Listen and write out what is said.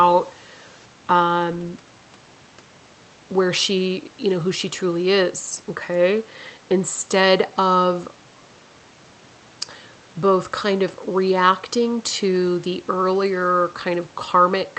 out um, where she, you know, who she truly is, okay? Instead of both kind of reacting to the earlier kind of karmic